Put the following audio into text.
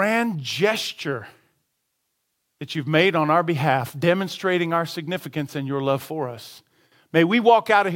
grand gesture that you've made on our behalf, demonstrating our significance and your love for us. May we walk out of